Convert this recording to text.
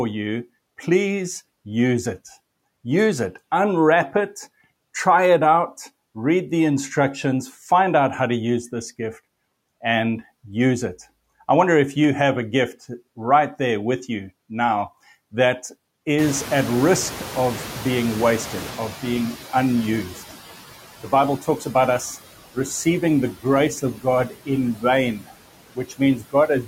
you. Please use it. Use it. Unwrap it. Try it out. Read the instructions. Find out how to use this gift and use it. I wonder if you have a gift right there with you now that is at risk of being wasted, of being unused. The Bible talks about us receiving the grace of God in vain, which means God has